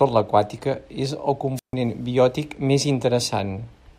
l'aquàtica, és el component biòtic més interessant.